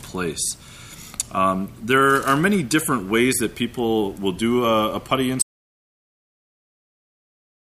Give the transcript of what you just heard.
place. Um, there are many different ways that people will do a, a putty